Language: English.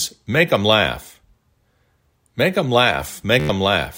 Make 'em Laugh. Make 'em laugh, make 'em laugh.